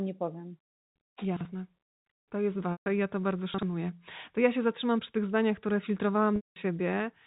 nie powiem. Jasne. To jest wasze i ja to bardzo szanuję. To ja się zatrzymam przy tych zdaniach, które filtrowałam siebie.